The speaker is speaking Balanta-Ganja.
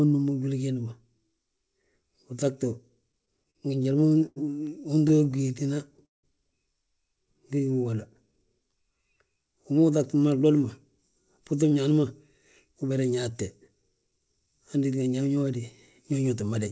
númi gwili giindi ma. Uŧagtu wi, ngi njali ma unto gwéetina, nge gí uwoda, wi ma uŧagti mo a glodi ma buŧi fñaani ma, uberi nyaatte. Hande tínga nyaa, ño de, be ñoo tti madayi,